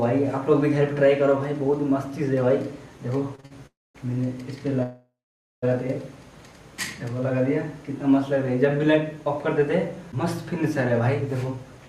भाई आप लोग भी घर पर ट्राई करो भाई बहुत मस्त चीज़ है भाई देखो मैंने इस पर लगाते हैं देखो लगा दिया कितना मस्त लग रहा है जब भी लाइट ऑफ कर देते मस्त फिनिश आ रहा है भाई देखो